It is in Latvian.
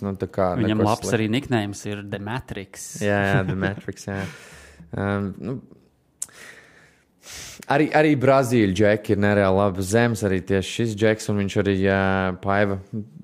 Nu, kā, Viņam labs slik... arī niknējums ir The Matrix. jā, jā The Matrix. Jā. Um, uh, nu, Arī, arī Brazīļa džeki ir nereāli labi zemes, arī tieši šis džeks, un viņš arī uh, paiva